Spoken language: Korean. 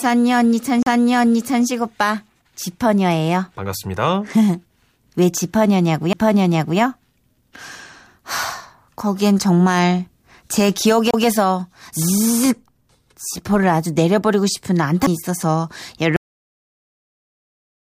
선녀 언니 천식 오빠 지퍼녀예요. 반갑습니다. 왜 지퍼녀냐고요? 거기엔 정말 제 기억에서 zzz 지퍼를 아주 내려버리고 싶은 안타까운 있어서 여러분